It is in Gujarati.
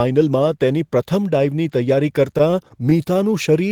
ફાઈનલમાં તેની પ્રથમ ડાઈવની તૈયારી કરતાં મિતાનું શરીર